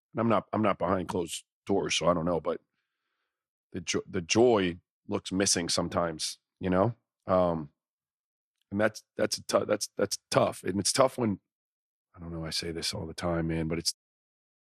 and I'm not I'm not behind closed doors, so I don't know. But the joy the joy looks missing sometimes, you know. Um, and that's that's a t- that's that's tough, and it's tough when I don't know. I say this all the time, man, but it's tough when that's coming